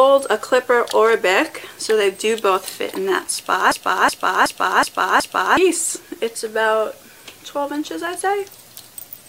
hold a clipper or a Bic, so they do both fit in that spot. piece. It's about 12 inches, I'd say.